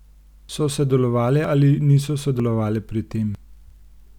So sodelovale ali niso sodelovale pri tem?